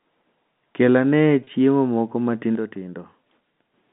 Kel ane chiemo moko matindo tindo.